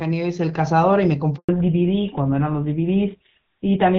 Blancanieves y el Cazador, y me compró el DVD cuando eran los DVDs. Y también